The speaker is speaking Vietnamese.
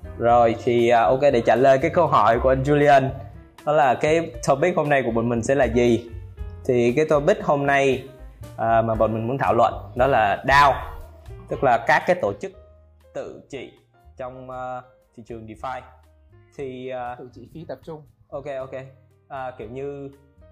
rồi thì uh, ok để trả lời cái câu hỏi của anh Julian đó là cái topic hôm nay của bọn mình sẽ là gì thì cái topic hôm nay uh, mà bọn mình muốn thảo luận đó là DAO tức là các cái tổ chức tự trị trong uh, thị trường DeFi thì uh, tự chỉ phí tập trung ok ok uh, kiểu như